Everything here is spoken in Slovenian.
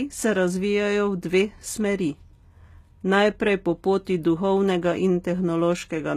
se razvijajo v dve smeri, naprej po poti duhovnega in tehnološkega